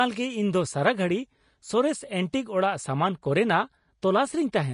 ᱜᱮ! ᱤᱧ ᱫᱚ ᱥᱟᱨᱟ ᱜᱷᱟᱹᱲᱤ ᱥᱚᱨᱮᱥ ᱮᱱᱴᱤᱠ ᱚᱲᱟᱜ ᱥᱟᱢᱟᱱ ᱠᱚᱨᱮᱱᱟᱜ ᱛᱚᱞᱟᱥ ᱨᱤᱧ ᱛᱟᱦᱮᱸᱱᱟ